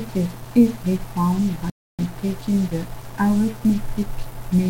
is easily found by taking the arithmetic mean